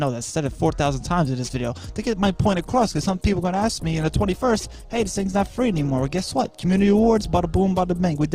know that, said it 4,000 times in this video to get my point across because some people are going to ask me in the 21st, hey, this thing's not free anymore. Well, guess what? Community awards, bada boom, bada bang. We